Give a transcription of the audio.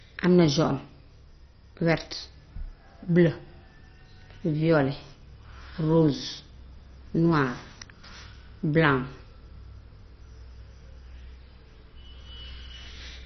Am na jaune, wert, bleu, violet, rose, noir, blanc.